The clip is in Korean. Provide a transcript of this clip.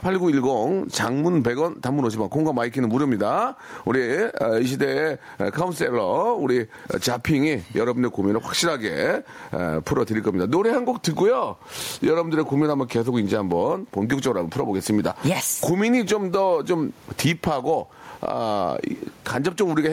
샵8910 장문 100원 단문 50원 콩과 마이키는 무료입니다. 우리 어, 이 시대의 어, 카운셀러 우리 자핑이 여러분들 고민을 확실하게 어, 풀어드릴 겁니다. 노래 한 곡 듣고요. 여러분들의 고민 한번 계속 이제 한번 본격적으로 한번 풀어보겠습니다. Yes. 고민이 좀 더좀 좀 딥하고 아, 간접적으로 우리가